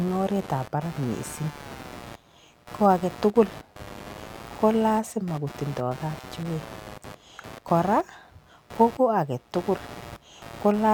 en oret nemii barak missing ko agetukul ko lasima kotindoo kapchoet koraa ko agetukul